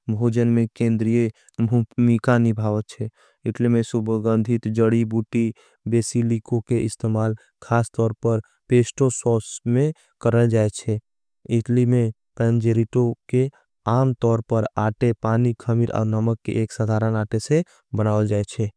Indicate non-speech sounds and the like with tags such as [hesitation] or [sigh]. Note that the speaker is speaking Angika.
भोजन में केंद्रिये [hesitation] मिका निभावचे। इतली में सुबगंधित जरी, बुटी, बेसी, लिको के इस्तमाल खास तोर पर पेस्टो सोस में करल जायचे। इतली में पैंजरीटो के आम तोर पर आटे, पानी, खमीर और नमक के एक सधारान आटे से बनाओ जायचे।